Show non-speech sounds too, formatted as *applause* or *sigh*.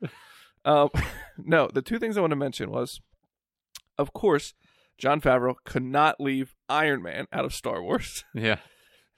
Um, *laughs* no, the two things I want to mention was, of course, Jon Favreau could not leave Iron Man out of Star Wars. *laughs* Yeah.